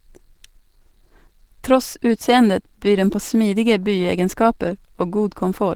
Tross utseendet byr den på smidige byegenskaper og god komfort.